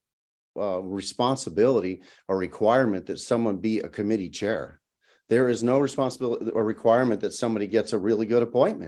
uh, responsibility or requirement that someone be a committee chair. There is no responsibility or requirement that somebody gets a really good appointment.